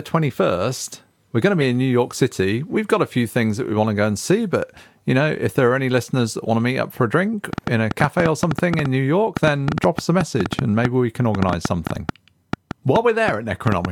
21st, we're going to be in New York City. We've got a few things that we want to go and see, but you know, if there are any listeners that want to meet up for a drink in a cafe or something in New York, then drop us a message and maybe we can organize something. While we're there at Necronomicon,